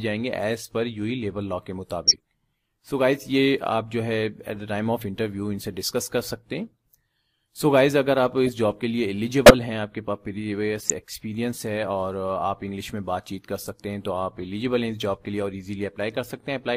जाएंगे as per you labour law के मुताबिक सो so गाइज ये आप जो है at the time of interview इनसे डिस्कस कर सकते हैं सो so गाइज़ अगर आप इस जॉब के लिए एलिजिबल हैं आपके पास प्रीवियस एक्सपीरियंस है और आप इंग्लिश में बातचीत कर सकते हैं तो आप एलिजिबल हैं इस जॉब के लिए और इजीली अप्लाई कर सकते हैं अप्लाई